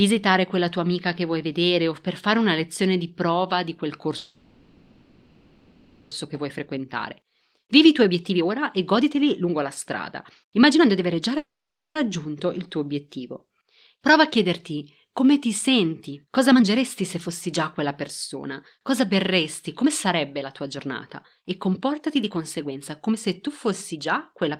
visitare quella tua amica che vuoi vedere o per fare una lezione di prova di quel corso che vuoi frequentare. Vivi i tuoi obiettivi ora e goditeli lungo la strada, immaginando di avere già raggiunto il tuo obiettivo. Prova a chiederti come ti senti? Cosa mangeresti se fossi già quella persona? Cosa berresti? Come sarebbe la tua giornata? E comportati di conseguenza come se tu fossi già quella